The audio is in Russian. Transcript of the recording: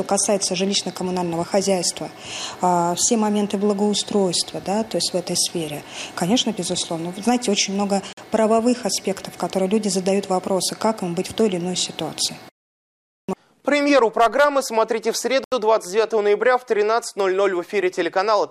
касается жилищно-коммунального хозяйства, а, все моменты благоустройства, да, то есть в этой сфере, конечно, безусловно. Вы знаете, очень много правовых аспектов, которые люди задают вопросы, как им быть в той или иной ситуации. Премьеру программы смотрите в среду 29 ноября в 13.00 в эфире телеканала